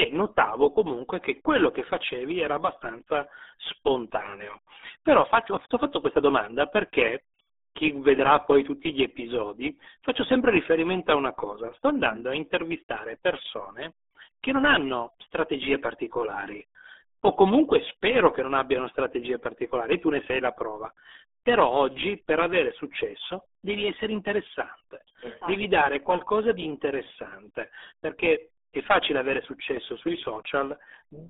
notavo comunque che quello che facevi era abbastanza spontaneo. Però faccio, ho fatto questa domanda perché chi vedrà poi tutti gli episodi, faccio sempre riferimento a una cosa. Sto andando a intervistare persone che non hanno strategie particolari o comunque spero che non abbiano strategie particolari, e tu ne sei la prova. Però oggi per avere successo devi essere interessante, esatto. devi dare qualcosa di interessante, perché è facile avere successo sui social, più